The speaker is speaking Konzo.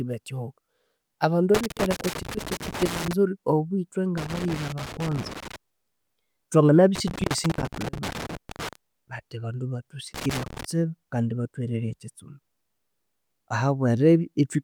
bekyihugho, abandu abikere okwa kyithwa kyethu kyerwenzori obo ithwe ngabayira bakonzo thwanganabya isithuyasi ngathulhi bahi but abandu bathusikirye kutsibu kandi bathuhererye ekitsumbi ahabweribya